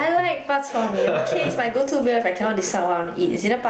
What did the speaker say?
I like bak-chor-mee okay it's my go to meal if I cannot decide what I want to eat it's either